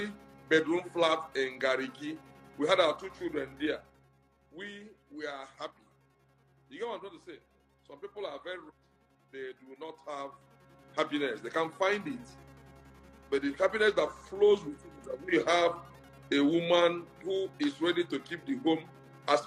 bedroom flat in Garki, we had our two children there. We we are happy. You get what I'm trying to say? Some people are very rich. They do not have happiness. They can't find it. But the happiness that flows with it is that we have a woman who is ready to keep the home as